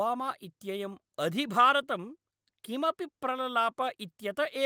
Obama इत्ययं अधिभारतं किमपि प्रललाप इत्यत